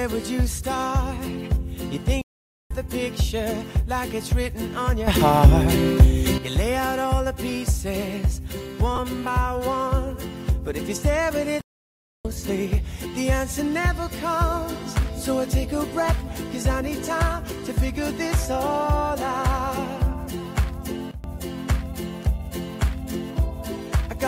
would you start? You think the picture like it's written on your heart. You lay out all the pieces one by one. But if you stare at it closely, the answer never comes. So I take a breath, cause I need time to figure this all out. I